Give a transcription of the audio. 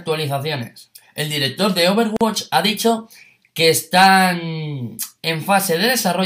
actualizaciones. El director de Overwatch ha dicho que están en fase de desarrollo